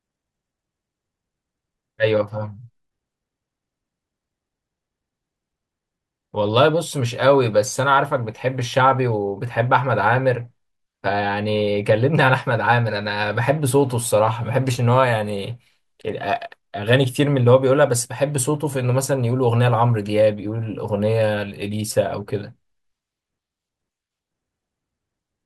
ايوه فاهم والله بص مش قوي بس انا عارفك بتحب الشعبي وبتحب احمد عامر فيعني كلمني عن احمد عامر انا بحب صوته الصراحه ما بحبش ان هو يعني الأ- اغاني كتير من اللي هو بيقولها بس بحب صوته في انه مثلا يقول اغنيه لعمرو دياب يقول اغنيه لاليسا او كده